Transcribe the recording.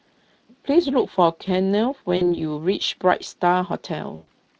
please look for Keanna when you reach Bright Star Hotel